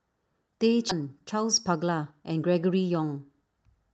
Teh Wan Charles Paglar and Gregory Yong